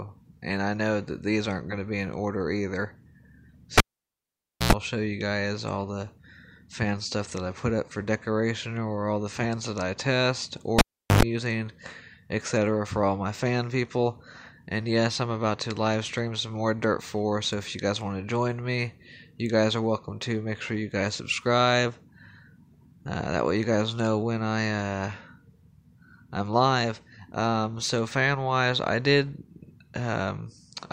and I know that these aren't going to be in order either. So show you guys all the fan stuff that I put up for decoration, or all the fans that I test, or using, etc. for all my fan people. And yes, I'm about to live stream some more Dirt 4, so if you guys want to join me, you guys are welcome to. Make sure you guys subscribe. Uh, that way you guys know when I uh, I'm live. Um, so fan wise, I did um,